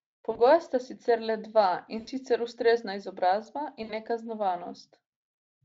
Pogoja sta sicer le dva in sicer ustrezna izobrazba nekaznovanost.